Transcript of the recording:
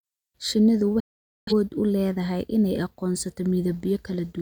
Shinnidu awood u leedahay inay aqoonsato midabyo kala